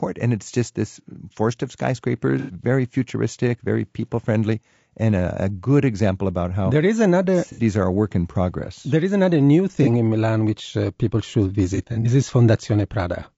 port, and it's just this forest of skyscrapers, very futuristic, very people friendly, and a, a, good example about how there is another cities are a work in progress. There is another new thing in Milan which uh, people should visit, and this is Fondazione Prada